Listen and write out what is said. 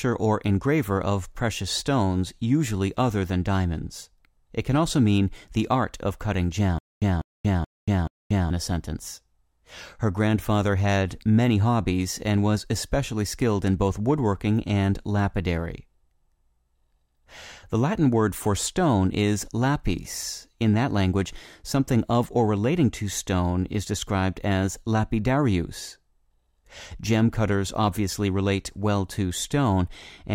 or engraver of precious stones, usually other than diamonds. It can also mean the art of cutting gems. in a sentence. Her grandfather had many hobbies and was especially skilled in both woodworking and lapidary. The Latin word for stone is lapis. In that language, something of or relating to stone is described as lapidarius, Gem cutters obviously relate well to stone,